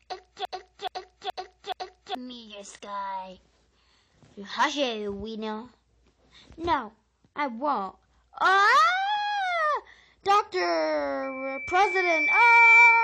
It's just a meteor sky. Hush it, Weena. No, I won't. Ah! Doctor President, ah!